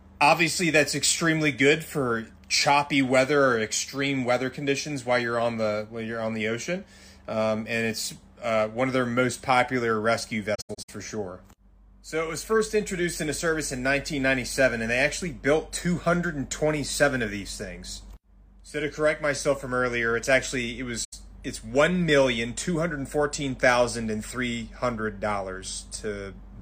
Obviously, that's extremely good for choppy weather or extreme weather conditions while you're on the while you're on the ocean, um, and it's uh, one of their most popular rescue vessels for sure. So it was first introduced into service in 1997, and they actually built 227 of these things. So to correct myself from earlier, it's actually it was it's one million two hundred fourteen thousand and three hundred dollars to